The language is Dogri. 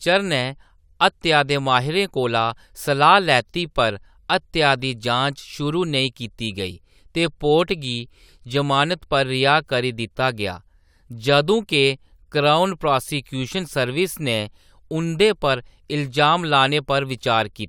नै हत्या दे माहिरें कोला सलाह्‌‌ लैती पर हत्या दी जांच शुरू नेईं कीती गेई ते पोर्ट गी ज़मानत पर रिहाऽ करी दित्ता गेआ, जदूं के क्राउन प्रासिक्यूशन सर्विस ने उं'दे पर इलजाम लाने पर बिचार